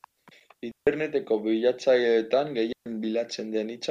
Interneteko bilatzaileetan gehien bilatzen den hitza